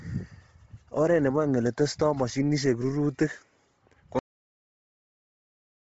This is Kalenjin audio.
oret nebo oeng' ko